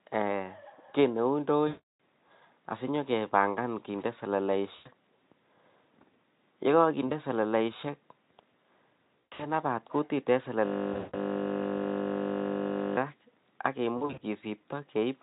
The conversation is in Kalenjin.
kii neuu ndoit sinyegebangan kinde seleleishek, yegokinde selelesihek kenabaat kutit en seleleishek ak kimuch kisibto keib